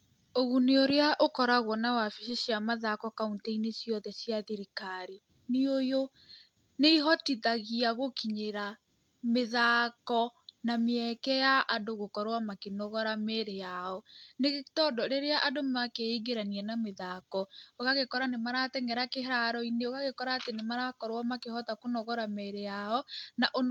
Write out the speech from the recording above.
Ũguni ũrĩa ũkoragwo na wabici cia mathako kaũntĩ-inĩ ciothe cia thirikari nĩ ũũ; nĩ ihotithagia gũkinyia mĩthako na mĩeke ya andũ gũkorwo makĩnogora mĩĩrĩ yao. Nĩ tondũ rĩrĩa andũ makĩingĩrania na mĩthako, ũgagĩkora atĩ nĩ maratengera kĩharo-inĩ, ũgagĩkora atĩ nĩmarakorwo makĩhota kũnogora mĩĩrĩ yao. Na